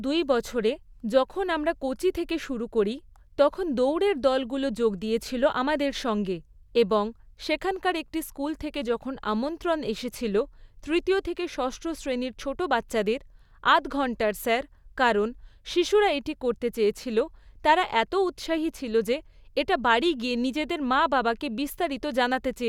দুই বছরে, যখন আমরা কোচি থেকে শুরু করি, তখন দৌড়ের দলগুলো যোগ দিয়েছিলো আমাদের সঙ্গে এবং সেখানকার একটি স্কুল থেকে যখন আমন্ত্রণ এসেছিল, তৃতীয় থেকে ষষ্ঠ শ্রেণির ছোট বাচ্চাদের, আধ ঘন্টার স্যার, কারণ শিশুরা এটি করতে চেয়েছিল, তারা এত উৎসাহী ছিল যে এটা বাড়ি গিয়ে নিজেদের মা বাবাকে বিস্তারিত জানাতে